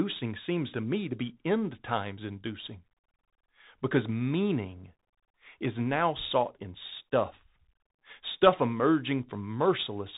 producing seems to me to be end times inducing, because meaning is now sought in stuff, stuff emerging from merciless